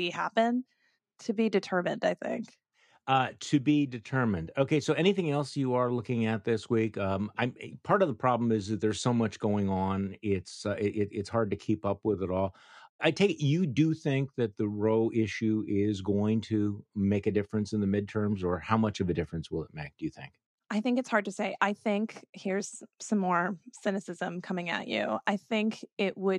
happen to be determined, I think. Uh, to be determined. Okay, so anything else you are looking at this week? Um, I'm eh, part of the problem is that there's so much going on; it's uh, it, it's hard to keep up with it all. I take you do think that the Roe issue is going to make a difference in the midterms, or how much of a difference will it make? Do you think? I think it's hard to say. I think here's some more cynicism coming at you. I think it would